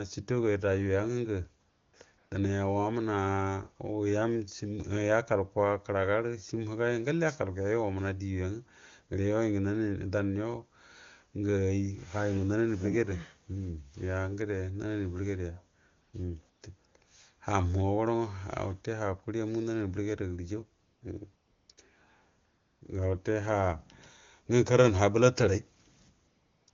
tiktok ayyuya ngwə denay waməna denay yakaal juna kəraga rə siem hrgy ngalle yukal kurya gare yo dan ayy ha yungu nanani burge da um gəa gəde nanani burge daya, am ha mhugurro gwo wate hakuri mu nanani burge do re jau ga wata ha ngwə karran ha bəlaray